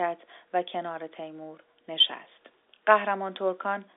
و کنار تیمور نشست. قهرمان ترکان